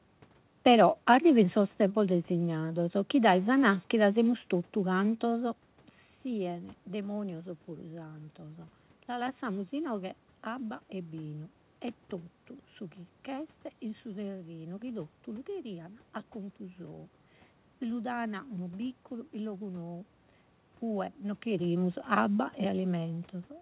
Però arrivin sos tempos designados chi dae sa naschida semus totu cantos demonios oppuru santos, la lassamus inoghe abba e binu. E totu su 'este in su terrinu chi totu lu cherian a contu sou, lu dan unu bicculu in logu nou, 'ue non cherimus abba e alimentos.